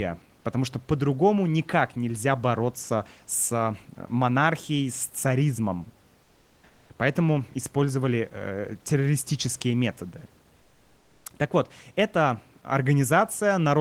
потому что по-другому никак нельзя бороться с э, монархией, с царизмом. Поэтому использовали э, террористические методы. Так вот, эта организация